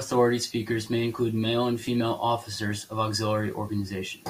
authority speakers may include male and female officers of auxiliary organizations.